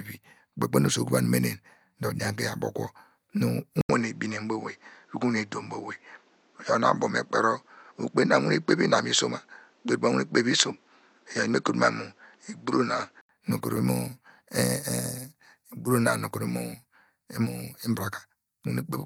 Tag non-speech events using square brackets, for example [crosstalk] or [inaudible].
ivi ikpekpena oso uvon uva mene dor odianke yorabi kwo nu uwane bine idiom mu ubo owey ukuru wane doo mu abo owey iyor nu me abo okunu me kperi wor yor ukpena mu wane kpev ina misoma ukpena mu wane mu kpeva isom inu me kotu mam mu ogburo na nu kuru imo [hesitation] ogburo na nu kuru imo nbraka mu wane kpev